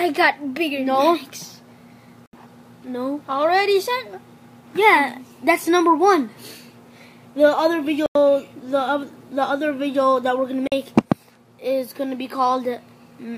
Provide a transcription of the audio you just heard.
I got bigger. No. Manix. No. Already said. Yeah, that's number one the other video, the uh, the other video that we're gonna make is gonna be called